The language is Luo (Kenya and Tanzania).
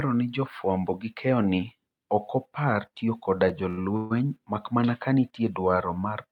ni jofuambo gi keyo ni okopar tiyo koda jolweny mak mana ka nitie dwaro mar